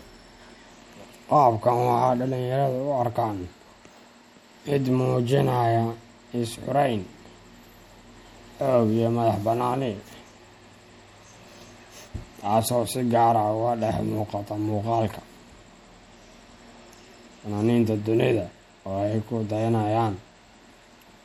Qaabkan waxaa dhalinyaradu u arkaan mid muujinaya is xurayn, xoog iyo madax bannaani, taasoo si gaar ah uga dhex muuqata muuqaalka fannaaniinta dunida oo ay ku dayanayaan.